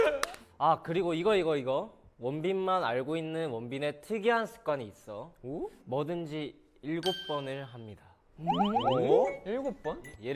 아 그리고 이거 이거 이거 원빈만 알고 있는 원빈의 특이한 습관이 있어 오? 뭐든지 일곱 번을 합니다 일곱 번?